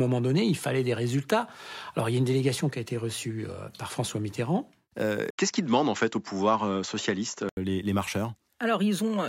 moment donné, il fallait des résultats. Alors il y a une délégation qui a été reçue euh, par François Mitterrand. Qu'est-ce qu'ils demande, en fait au pouvoir socialiste, les marcheurs alors, ils ont euh,